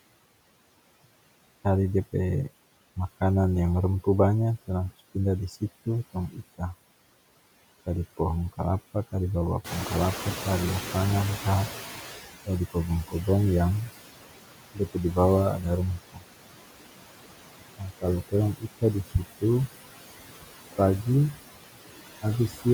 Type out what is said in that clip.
cari dia pe makanang yang rumpuh banya torang kase pindah disitu tong ika ika dipohong kalapa ka dibawa pohong kalapa ka dilapangan ka atau dikobong kobong yang dia pe dibawa ada rumpuh ah kalu torang ika disitu pagi abis